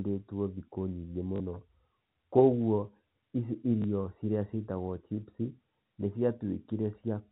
thikũ nyingĩ mũno kogũo ici irio ĩrĩa ciĩtagwo cibuci nĩ ciatũikire cia